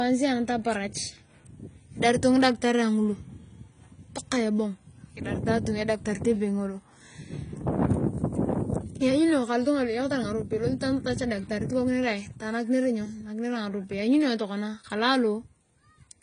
kuansia nataparach idarit ngidaktaria ngulu paka ebong lanyuni iyong alotunga alu eyakatar ngaropiyae elosi itaan tatach edaktari lanyuni